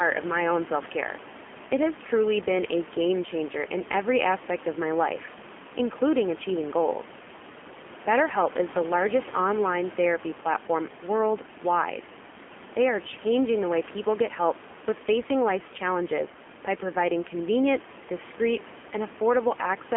part of my own self care. It has truly been a game changer in every aspect of my life, including achieving goals. BetterHelp is the largest online therapy platform worldwide. They are changing the way people get help with facing life's challenges by providing convenient, discreet, and affordable access